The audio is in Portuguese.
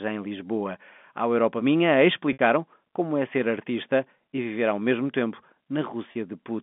em Lisboa. Ao Europa Minha explicaram como é ser artista e viver ao mesmo tempo na Rússia de Putin.